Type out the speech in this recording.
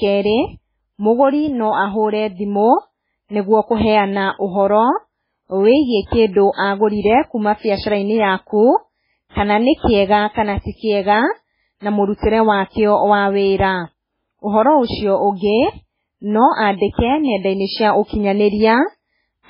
keerĩ, mũguri no ahũũre thimũ nĩguo kũheana ũhoro wĩgiĩ kĩndũ agũrire kuma biacara-inĩ yaku kana nĩ kĩega kana ti kĩega, na mũrutĩre wakĩo wa wĩra. Ũhoro ũcio ũngĩ, no andĩke nenda-inĩ cia ũkinyanĩria